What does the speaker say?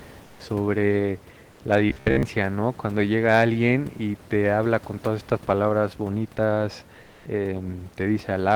sobre la diferencia, ¿no? Cuando llega alguien y te habla con todas estas palabras bonitas, em, te dice